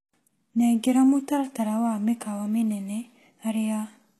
Nengera mũtaratara wa mĩkawa mĩnene harĩ a.